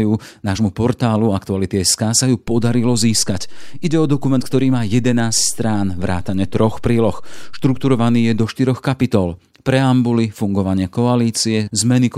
nášmu portálu Aktuality SK sa ju podarilo získať. Ide o dokument, ktorý má 11 strán, vrátane troch príloh. Štrukturovaný je do štyroch kapitol preambuly, fungovanie koalície, zmeny